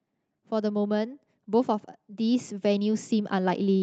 for the moment both of these venues seem unlikely